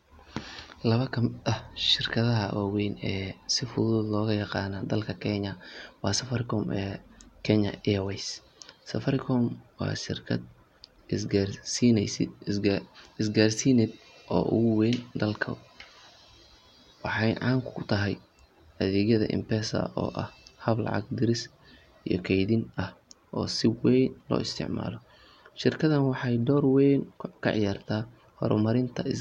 Laba ka mid ah shirkadaha waaweyn ee si fudud looga yaqaan dalka Kenya waa Safaricom iyo Kenya Airways. Safaricom waa shirkad isgaarsiineed oo ugu weyn dalka waxayna caan ku tahay adeeggeeda M-Pesa oo ah hab lacag diris iyo kaydin ah oo si weyn loo isticmaalo. Shirkaddan waxay door weyn ka ciyaartay horumarinta